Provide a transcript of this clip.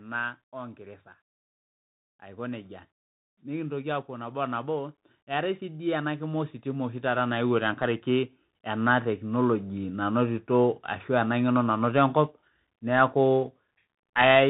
ena onkiresa, aiko nejia. Nikintoki apuo nabo o nabo eetae si di enakima ositima naewuo tenkariki ena technology nanotito ashu ena ng'eno nanotito enkop, neeku